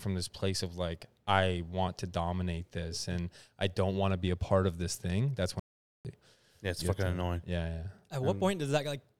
from this place of like, I want to dominate this and I don't want to be a part of this thing. That's when Yeah, it's fucking annoying. Yeah, yeah. At what um, point does that like